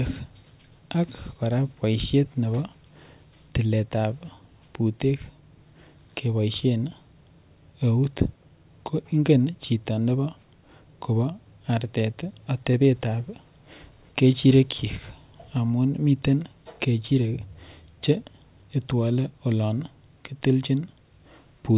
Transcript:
ak koraa boishet nebo tiletab butet keboishen eut ko ingen chito nebo kobo artet atebetab ngechirekyik amun miten ngechirek che itwole olon kitilchin